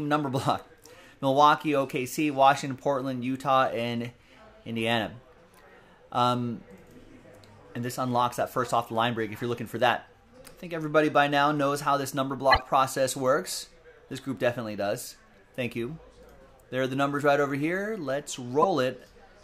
number block. Milwaukee, OKC, Washington, Portland, Utah, and Indiana. Um, and this unlocks that first off the line break if you're looking for that. I think everybody by now knows how this number block process works. This group definitely does. Thank you. There are the numbers right over here. Let's roll it,